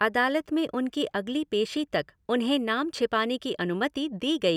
अदालत में उनकी अगली पेशी तक उन्हें नाम छिपाने की अनुमति दी गई